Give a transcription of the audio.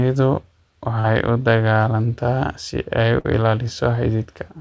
Shinnidu waxay u dagaalantaa si ay u ilaaliso xididka.